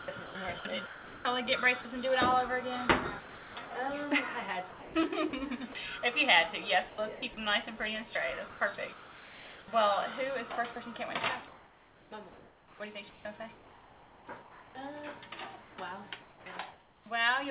Definitely worth Would it. you totally get braces and do it all over again? Um, I had to. if you had to, yeah. So let's yes. keep them nice and pretty and straight. That's perfect. Well, who is the first person you can't wait to have? My mom. What do you think she's going to say? Um, Wow, you